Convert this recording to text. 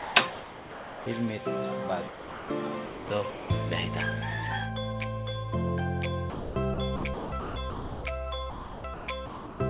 Helmet. Bag. So, biyahe ta.